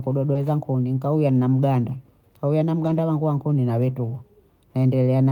kudodweza nkuni nkauya nna mganda, nkauya na mganda wa kuni nawe tuhu naendelea